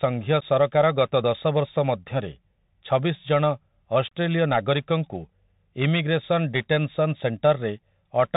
ସଙ୍ଘୀୟ ସରକାର ଗତ ଦଶ ବର୍ଷ ମଧ୍ୟରେ ଛବିଶ ଜଣ ଅଷ୍ଟ୍ରେଲୀୟ ନାଗରିକଙ୍କୁ 'ଇମିଗ୍ରେସନ୍ ଡିଟେନସନ୍ ସେଣ୍ଟର'ରେ ଅଟକ